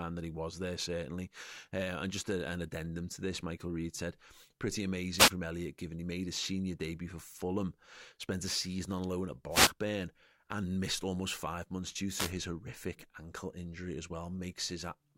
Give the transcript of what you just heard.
time that he was there, certainly. Uh, and just a, an addendum to this, Michael Reid said, pretty amazing from Elliott, given he made his senior debut for Fulham, spent a season on loan at Blackburn, and missed almost five months due to his horrific ankle injury as well. Makes his